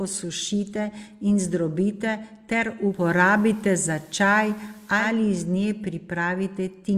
posušite in zdrobite ter uporabite za čaj ali iz nje pripravite